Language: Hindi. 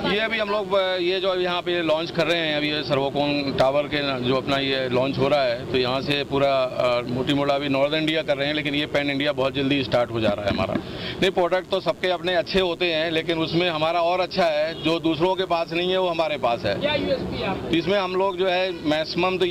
ये अभी हम लोग ये जो अभी यहाँ पे लॉन्च कर रहे हैं अभी ये सर्वोकॉन टावर के जो अपना ये लॉन्च हो रहा है तो यहाँ से पूरा मोटी मोटा अभी नॉर्थ इंडिया कर रहे हैं लेकिन ये पैन इंडिया बहुत जल्दी स्टार्ट हो जा रहा है हमारा नहीं प्रोडक्ट तो सबके अपने अच्छे होते हैं लेकिन उसमें हमारा और अच्छा है जो दूसरों के पास नहीं है वो हमारे पास है इसमें हम लोग जो है मैक्सिमम तो